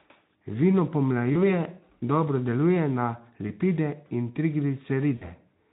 Vino pomlajuje, dobro deluje na lipide in trigliceride.